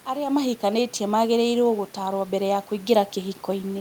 Arĩa mahikanĩtie magĩrĩirũo gutaarwo mbere ya kũingĩra kĩhiko-inĩ.